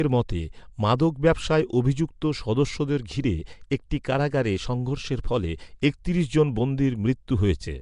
মতে, মাদক ব্যবসায় অভিযুক্ত সদস্যদের ঘিরে একটি কারাগারে সংঘর্ষের ফলে একত্রিশ জন বন্দীর মৃত্যু হয়েছে।